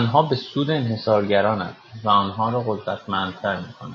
تنها به سود انحصارگراناند و آنها را قدرتمندتر میکنند